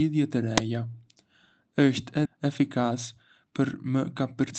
zgjidhje të reja. Është efikase për me